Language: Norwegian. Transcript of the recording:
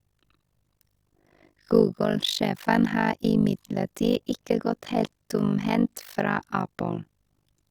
Google-sjefen har imidlertid ikke gått helt tomhendt fra Apple.